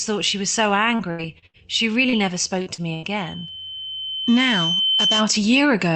thought she was so angry, she really never spoke to me again. Now, about a year ago,